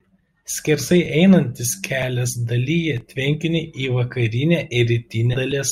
Skersai einantis kelias dalija tvenkinį į vakarinę ir rytinę dalis.